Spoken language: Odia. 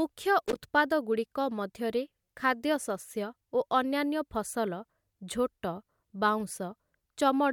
ମୁଖ୍ୟ ଉତ୍ପାଦଗୁଡ଼ିକ ମଧ୍ୟରେ ଖାଦ୍ୟଶସ୍ୟ ଓ ଅନ୍ୟାନ୍ୟ ଫସଲ, ଝୋଟ, ବାଉଁଶ, ଚମଡ଼ା